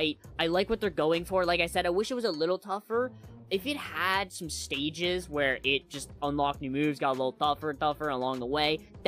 I like what they're going for. Like I said, I wish it was a little tougher, if it had some stages where it just unlocked new moves, got a little tougher and tougher along the way,